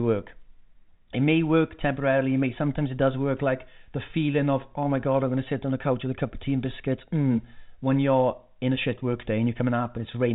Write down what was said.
work it may work temporarily. It may sometimes it does work. Like the feeling of oh my god, I'm going to sit on the couch with a cup of tea and biscuits. Mm. When you're in a shit work day and you're coming up and it's raining